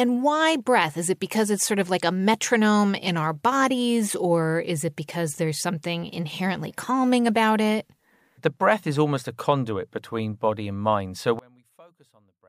and why breath? Is it because it's sort of like a metronome in our bodies or is it because there's something inherently calming about it? The breath is almost a conduit between body and mind. So when we focus on the